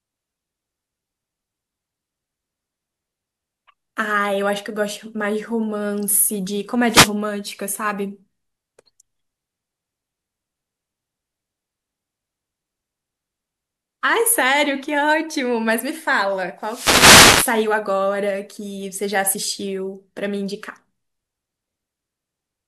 Ah, eu acho que eu gosto mais de romance, de comédia romântica, sabe? Ai, sério, que ótimo! Mas me fala, qual que saiu agora que você já assistiu pra me indicar?